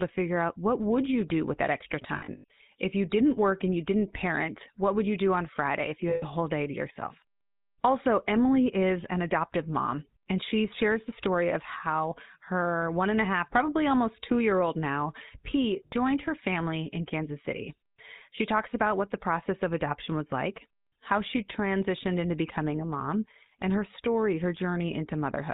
to figure out what would you do with that extra time? If you didn't work and you didn't parent, what would you do on Friday if you whole day to yourself? Also, Emily is an adoptive mom and she shares the story of how her one and a half, probably almost two year old now, Pete, joined her family in Kansas City. She talks about what the process of adoption was like, how she transitioned into becoming a mom, and her story, her journey into motherhood.